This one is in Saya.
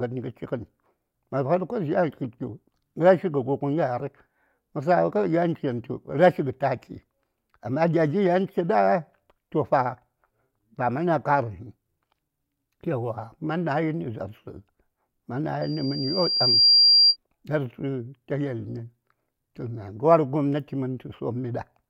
gən chigən na farkos chintu rashi gə wuŋ ya:r na farkos yan chintu rashi gə taki amma yan gya chiɗa tofa ba ma na: ka:r həŋ yauwa ma nayi nə za:rsə ma nayi nə mənyo ɗaŋ za:rsə ta yelmi toh mya ŋwa:r gobnati mən tə sommiɗa